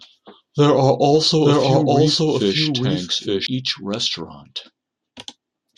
There are also a few reef fish tanks in each restaurant.